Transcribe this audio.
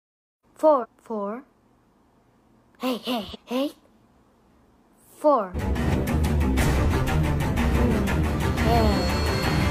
four, four. Hey, hey, hey, hey, four. Hmm, hey.